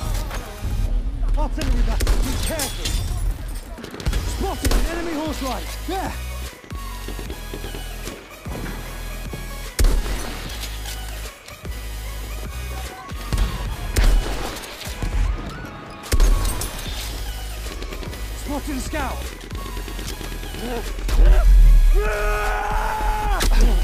Artillery back, be careful. Spotted an enemy horse right. There. Rotten scout! We